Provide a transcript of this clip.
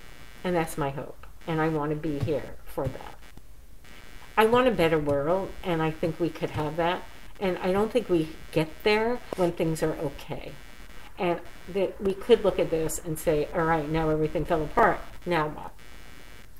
And that's my hope. And I want to be here for that. I want a better world, and I think we could have that. And I don't think we get there when things are okay. And that we could look at this and say, all right, now everything fell apart. Now what?